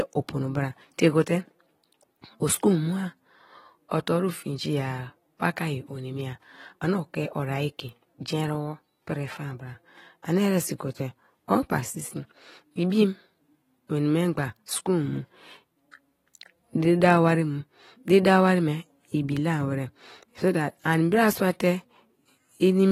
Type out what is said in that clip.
opono bra tiegote o school mua, o toru finji-a pakaye o nimiya, ani oki oriai ke jen eribo piti fa bara ani eresi gote o pasisi i bim weni mengba school mu diri da wari mu, diri da wari me ibila-warai. So that ani bra sua te iye na